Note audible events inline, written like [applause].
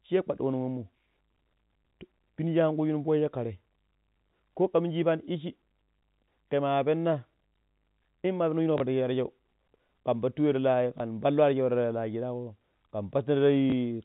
sai kpadiko nin wommo. Pinijin a kuuji mi fooje ka tei, ko ka minji ivanin ivipji kama penna in ma penko nin shinu ka pattisheju ar shau, kan patu wai ti la kan pallu arsha tila shirago kan patina [unintelligible] ma